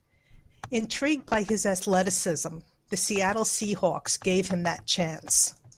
Intrigued by his athleticism, the Seattle Seahawks gave him that chance.